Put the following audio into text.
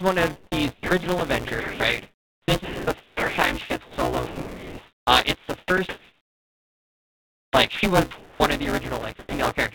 one of these original Avengers, right? This is the first time she gets a solo Uh, it's the first, like she was one of the original like female characters,